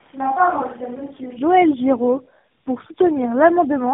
La parole est à Monsieur Joël Giraud, pour soutenir l’amendement